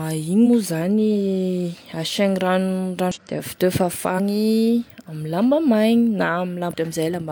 Igny moa zany asiagny rano da avy teo fafagny ame lamba maigny na amy teo amzay lamba